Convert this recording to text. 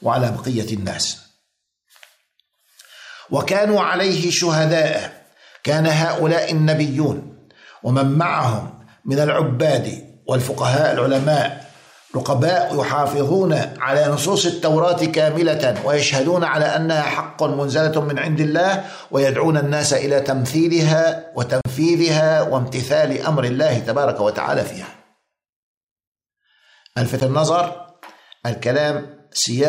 وعلى بقية الناس وكانوا عليه شهداء كان هؤلاء النبيون ومن معهم من العباد والفقهاء العلماء رقباء يحافظون على نصوص التوراة كاملة ويشهدون على أنها حق منزلة من عند الله ويدعون الناس إلى تمثيلها وتنفيذها وامتثال أمر الله تبارك وتعالى فيها. ألفت النظر الكلام